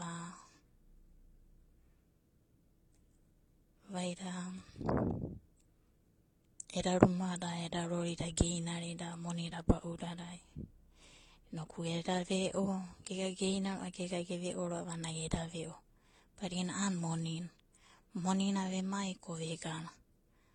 vaida eda rumada, eda rorida geinava monida ba'udadai inoku eda ve'o, gega geina ro'a a'anai eda ve'o. A'ana monina vemai ko vegana